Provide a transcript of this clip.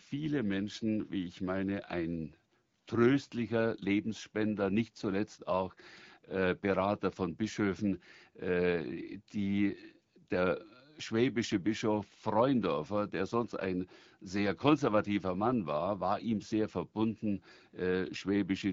viele Menschen, wie ich meine, ein tröstlicher Lebensspender, nicht zuletzt auch äh, Berater von Bischöfen, äh, die der schwäbische Bischof Freundorfer, der sonst ein sehr konservativer Mann war, war ihm sehr verbunden. Äh, schwäbische